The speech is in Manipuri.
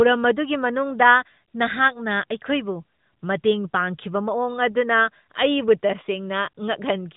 ꯊꯧꯔꯝ ꯑꯗꯨꯒꯤ ꯃꯅꯨꯡꯗ ꯅꯍꯥꯛꯅ ꯑꯩꯈꯣꯏꯕꯨ ꯃꯇꯦꯡ ꯄꯥꯡꯈꯤꯕ ꯃꯑꯣꯡ ꯑꯗꯨꯅ ꯑꯩꯕꯨ ꯇꯁꯦꯡꯅ ꯉꯛꯍꯟꯈꯤ!